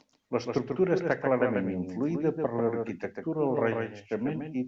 L'estructura està clarament influïda per l'arquitectura del Renaixement